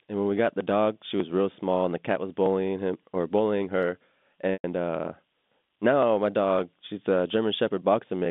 and when we got the dog, she was real small, and the cat was bullying him or bullying her. And uh, now my dog, she's a German Shepherd boxer